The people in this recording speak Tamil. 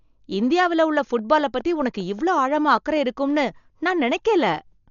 இந்தியாவில உள்ள ஃபுட்பால பத்தி உனக்கு இவ்ளோ ஆழமா அக்கறை இருக்கும்னு நான் நினைக்கல.